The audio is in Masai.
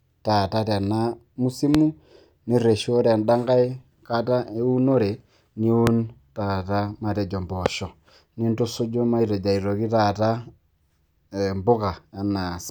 taata tena musimu, nireshu ore edankae kata eunore, niun taata matejo impoosho, nintusuju matejo aitoki taata impuka anaa